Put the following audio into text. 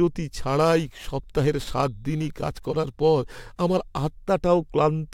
বিরতি ছাড়াই সপ্তাহের সাত দিনই কাজ করার পর আমার আত্মাটাও ক্লান্ত